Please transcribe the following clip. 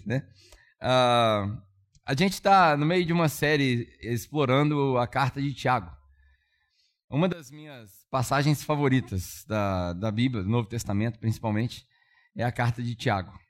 né? Uh, a gente né? ah, está no meio de uma série explorando a carta de Tiago. Uma das minhas passagens favoritas da, da Bíblia, do Novo Testamento principalmente, é a carta de Tiago.